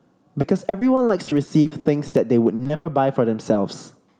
because everyone likes to receive things that they would never buy for themselves